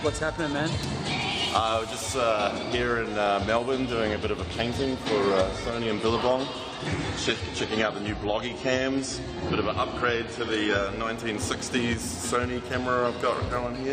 what's happening man? I uh, was just uh, here in uh, Melbourne doing a bit of a painting for uh, Sony and Billabong, checking out the new Bloggie cams, a bit of an upgrade to the 1960s uh, Sony camera I've got going here.